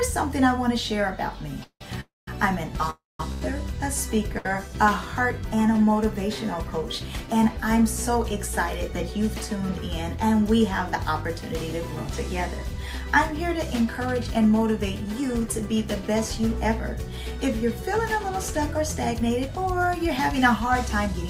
something I want to share about me I'm an author, a speaker, a heart, and a motivational coach, and I'm so excited that you've tuned in and we have the opportunity to grow together. I'm here to encourage and motivate you to be the best you ever. If you're feeling a little stuck or stagnated, or you're having a hard time getting